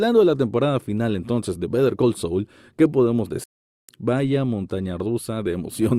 hablando de la temporada final entonces de Better Call Saul, ¿qué podemos decir? Vaya montaña rusa de emociones